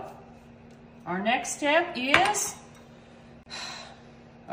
our next step is